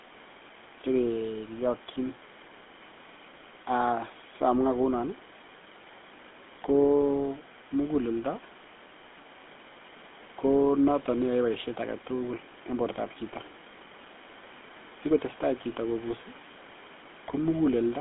chegeriakchin, asiamwa kounon ih , ko muguleldo ko noton neyae boisiet agetugul, en bortab chito. sikotestai chito kobuse ko